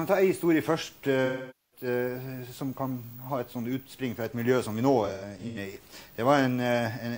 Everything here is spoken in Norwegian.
ta ei historie først eh, eh, som kan ha et sånt utspring fra et miljø som vi nå er eh, inne i. Det var en, en,